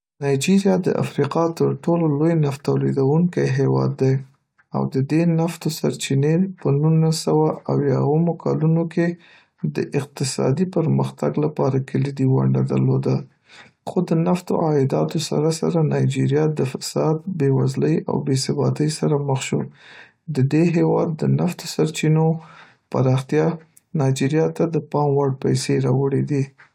نایجیریا د افریقا تر ټولو لوی نفت تولیدونکی هېواد دی، او د دې نفتو سرچینې په نولس سوه اویاومو کلونو کې د اقتصادي پرمختګ لپاره کلیدي ونډه درلوده، خو د نفتو د عایداتو سره سره، نایجیریا د فساد، بیوزلۍ او بې ثباتۍ سره مخ شو د دې هېواد د نفتو سرچینو پراختیا نایجیریا ته د پام وړ پیسې راوړې دي.